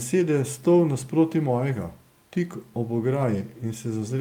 Zasede stol nasproti mojega, tik ob ograji, in se zazre